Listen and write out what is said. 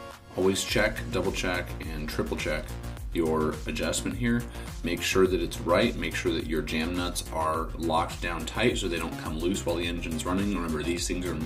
Always check, double check, and triple check your adjustment here. Make sure that it's right. Make sure that your jam nuts are locked down tight so they don't come loose while the engine's running. Remember, these things are